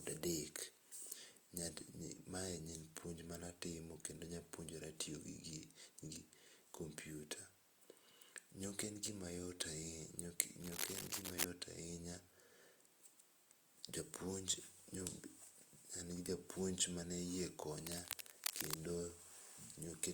adek. Mae ne en puonj ma ne atimo kendo ne apuonjora tiyo gi gini kompyuta ne ok en gi ma yot ahinya, japuonj no mano japuonj ma ne oyie konya kendo ne oketo